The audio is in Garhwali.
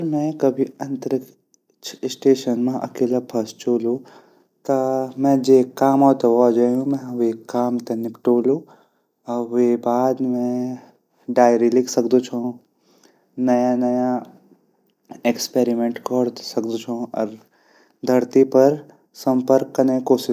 मैं कभी अंतरिक्ष स्टेशन मा अकेला फस जोलु ता मैं जे कामो ते वो जयू वे काम ते निपटोलू अर वे बाद मैं डायरी लिख सकदु छो नया-नया एक्सपेरिमेंट कोर सकदु छो अर धरती पर संपर्क कने कोशिश